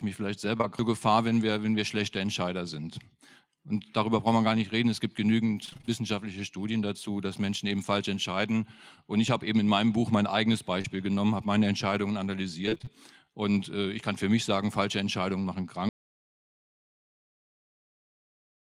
mich vielleicht selber Gefahr, wenn wir, wenn wir schlechte Entscheider sind. Und darüber braucht man gar nicht reden. Es gibt genügend wissenschaftliche Studien dazu, dass Menschen eben falsch entscheiden. Und ich habe eben in meinem Buch mein eigenes Beispiel genommen, habe meine Entscheidungen analysiert und äh, ich kann für mich sagen, falsche Entscheidungen machen krank. passieren